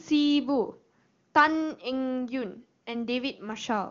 See Boo Tan Eng Yoon and David Marshall